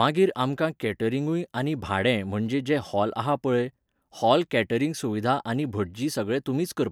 मागीर आमकां कॅटरिंगूय आनी भाडें म्हणजे जें हॉल आहा पळय, हॉल कॅटरिंग सुविधा आनी भटजी सगळें तुमीच